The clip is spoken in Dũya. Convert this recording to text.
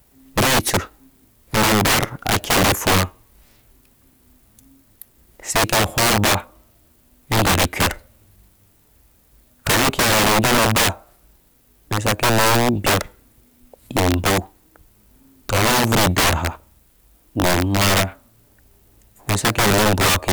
ngge tsu mɛn ba gbɛr akiha ba fuma se ke wha gbamɛn dɔrhi kwer kama mi ki rherhe ngge nu daa mɛn saki ni gbɛr iboo tɔ ngɔ nya abvurdɔrha ni imarha mɛn saki ni boo ake